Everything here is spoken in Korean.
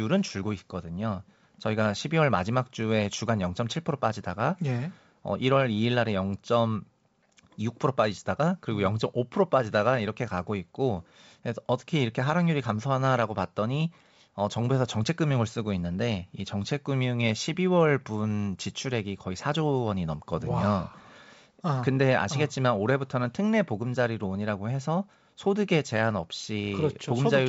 줄고 있거든요. 저희가 12월 마지막 주에 주간 0.7% 빠지다가 예. 어, 1월 2일 날에 0.6% 빠지다가 그리고 0.5% 빠지다가 이렇게 가고 있고 그래서 어떻게 이렇게 하락률이 감소하나라고 봤더니 어, 정부에서 정책금융을 쓰고 있는데 이 정책금융의 12월 분 지출액이 거의 4조 원이 넘거든요. 아, 근데 아시겠지만 아. 올해부터는 특례 보금자리론이라고 해서 소득에 제한 없이 그렇죠. 보금자리론을